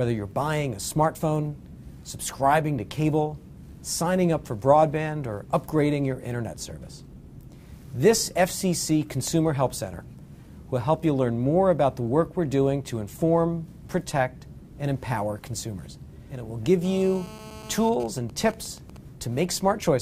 whether you're buying a smartphone, subscribing to cable, signing up for broadband, or upgrading your internet service. This FCC Consumer Help Center will help you learn more about the work we're doing to inform, protect, and empower consumers. And it will give you tools and tips to make smart choices